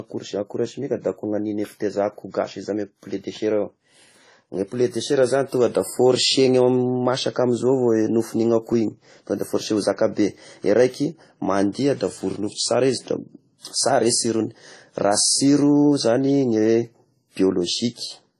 ako- akora simika, da koa ny agn'iny fiteza akoha gasy izy amy poulet de chair, ny poulet de chair zagny tonga da forsegnao masaka amin'izao vao igny nofo igny akoho igny, na de efa t=sy ho zakabe, i raiky mandiha da vorogny efa sara izy da efa sara ny sirogny, raha siro zagny ny biôloziky